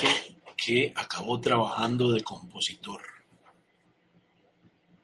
que acabó trabajando de compositor.